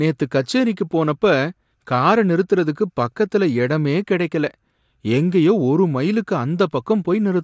நேத்து கச்சேரிக்குப் போனப்ப கார நிறுத்துறதுக்கு பக்கத்துல எடமே கிடைக்கல, எங்கயோ ஒரு மைலுக்கு அந்தப் பக்கம் போய் நிறுத்துனோம்.